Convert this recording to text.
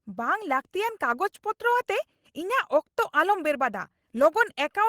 ᱵᱟᱝ ᱞᱟᱹᱠᱛᱤᱭᱟᱱ ᱠᱟᱜᱚᱡ ᱯᱚᱛᱨᱚ ᱟᱛᱮ ᱤᱧᱟᱜ ᱚᱠᱛᱚ ᱟᱞᱚᱢ ᱵᱚᱨᱵᱟᱫᱼᱟ ᱾ ᱞᱚᱜᱚᱱ ᱮᱠᱟᱣᱩᱱᱴ